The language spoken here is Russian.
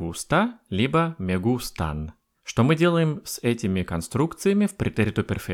мегуста, либо мегустан. Что мы делаем с этими конструкциями в претериту перфекту?